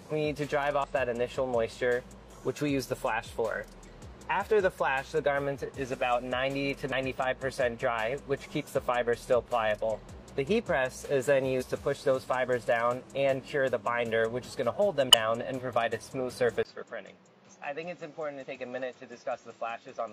we need to drive off that initial moisture, which we use the flash for. After the flash, the garment is about 90 to 95% dry, which keeps the fibers still pliable. The heat press is then used to push those fibers down and cure the binder, which is going to hold them down and provide a smooth surface for printing. I think it's important to take a minute to discuss the flashes on